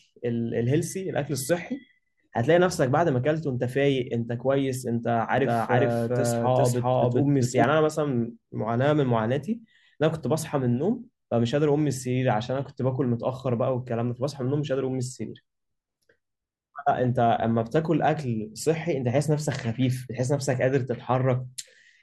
ال- الهيلسي الاكل الصحي هتلاقي نفسك بعد ما اكلت وانت فايق انت كويس انت عارف آه، تصحى بت... بتقوم من الس- يعني انا مثلا معاناة من معاناتي إن انا كنت بصحى من النوم فمش قادر اقوم من السرير عشان انا كنت باكل متاخر بقى والكلام ده فبصحى من النوم مش قادر اقوم من السرير لا انت اما بتاكل اكل صحي انت تحس نفسك خفيف بتحس نفسك قادر تتحرك